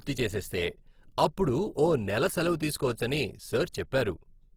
చేసేస్తే అప్పుడు ఓ నెల సెలవు తీసుకోవచ్చని సర్ చెప్పారు!